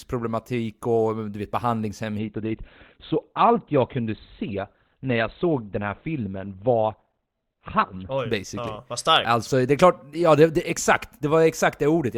missbruksproblematik och du vet, behandlingshem hit och dit. Så allt jag kunde se när jag såg den här filmen var han, Oj, basically. Ja, vad stark. Alltså, det är klart, ja, det, det, exakt, det var exakt det ordet